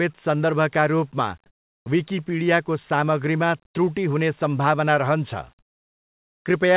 सन्दर्भका रूपमा, विकिपिडियाको सामग्रीमा त्रुटी हुने सम्भावना रहन्छ, कृपया